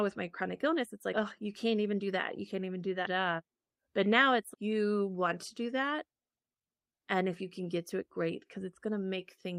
with my chronic illness. It's like, oh, you can't even do that. You can't even do that. Duh. But now it's you want to do that. And if you can get to it, great, because it's going to make things